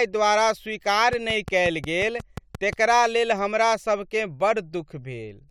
द्वारा स्वीकार नहि कयल गेल तेकरा लेल हमरासभकेँ बड़ दुख भेल।